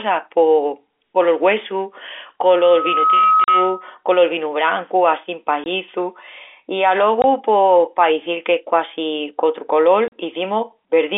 cosas, pos colol güessu, colol vinu tintu, colol vinu brancu, assín pajizu. I alogu pos pa izil qu'es quasi qu'otru colol, izimus verdinu,